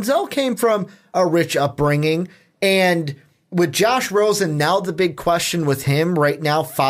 Manziel came from a rich upbringing and – with Josh Rosen, now the big question with him right now